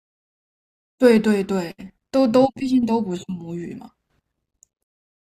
对对对，都都毕竟都不是母语嘛。